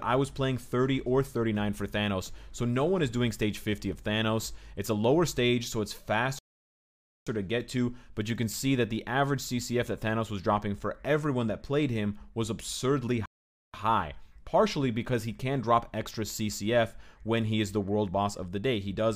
I was playing 30 or 39 for Thanos, so no one is doing stage 50 of Thanos. It's a lower stage, so it's faster to get to, but you can see that the average CCF that Thanos was dropping for everyone that played him was absurdly high partially because he can drop extra CCF when he is the world boss of the day. He does